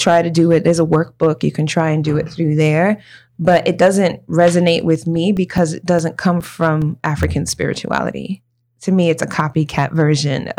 try to do it. There's a workbook. You can try and do it through there, but it doesn't resonate with me because it doesn't come from African spirituality. To me, it's a copycat version